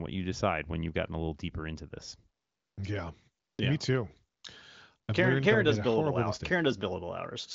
what you decide when you've gotten a little deeper into this. Yeah, yeah. me too. I've Karen Karen does billable hours. Karen does billable hours,